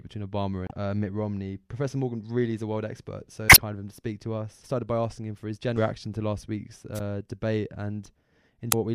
between Obama uh, Mitt Romney. Professor Morgan really is a world expert, so kind of him to speak to us. Started by asking him for his general reaction to last week's uh, debate and, in what we